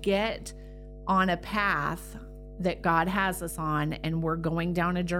get on a path that God has us on and we're going down a